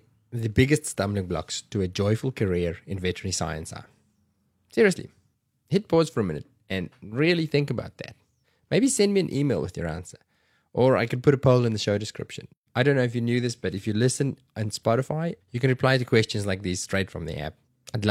the biggest stumbling blocks to a joyful career in veterinary science are? Seriously, hit pause for a minute and really think about that. Maybe send me an email with your answer, or I could put a poll in the show description. I don't know if you knew this, but if you listen on Spotify, you can reply to questions like these straight from the app. I'd